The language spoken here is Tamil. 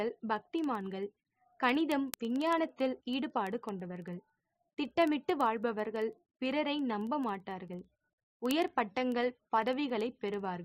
பக்திமான்கள். கணிதம், விஞ்ஞானத்தில் ஈடுபாடு கொண்டவர்கள். திட்டமிட்டு வாழ்பவர்கள். பிறரை நம்ப மாட்டார்கள். உயர் பட்டங்கள், பதவிகளைப் பெறுவார்கள்.